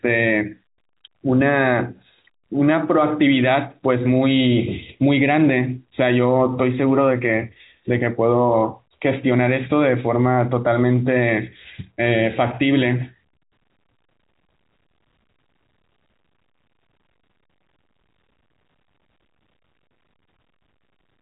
este, una, una proactividad pues muy, muy grande. O sea, yo estoy seguro de que, de que puedo gestionar esto de forma totalmente eh, factible.